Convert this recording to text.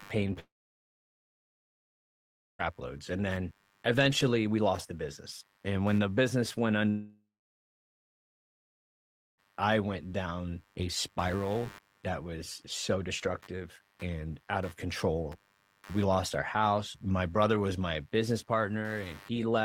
pain crap loads. And then eventually we lost the business. And when the business went under, I went down a spiral that was so destructive and out of control. We lost our house. My brother was my business partner and he